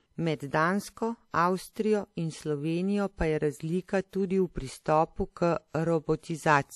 Med Dansko, Avstrijo in Slovenijo pa je razlika tudi v pristopu k robotizaciji.